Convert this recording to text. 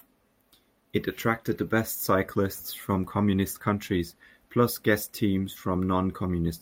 It attracted the best cyclists from communist countries, plus guest teams from non-communist